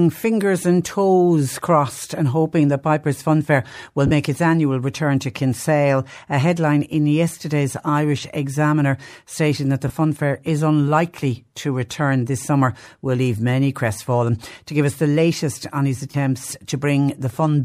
fingers and toes crossed and hoping that Piper's Funfair will make its annual return to Kinsale, a headline in yesterday's Irish Examiner stating that the funfair is unlikely to return this summer will leave many crestfallen. To give us the latest on his attempts to bring the fun